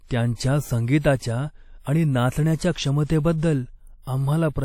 त्यांच्या संगीताच्या आणि नाचण्याच्या क्षमतेबद्दल आम्हाला